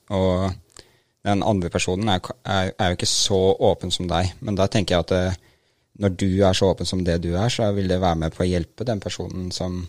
Og den andre personen er, er, er, jo ikke så åpen som deg. Men da tenker jeg at det, eh, når du er så åpen som det du er, så vil det være med på å hjelpe den personen som